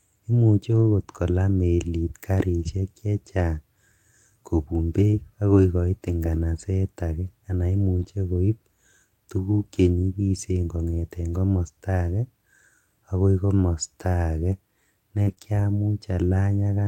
imuche kolaa okot meliit karishek chechang kobun beek akoi koit ng'anaset akee anan imuche koib tukuk chenyikisen kong'eten komosto akee akoi komosto akee nekiamuch alany